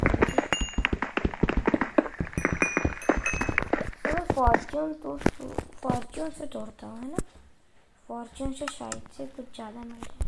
Fortune तो Fortune से तोड़ता हूँ है ना फॉर्चून से शायद से कुछ ज़्यादा मिल